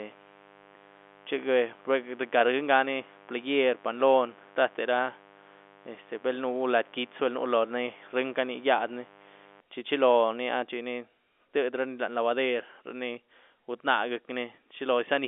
ríeca ryienycani player, panlón, rate ra este, bal nû lady quitz' bal nu loóni, bryienca'ni gyiadni, chi chilonía chini tyiedrani lanyí labader, ryíni gut'ná gyiec'ni, chi zalo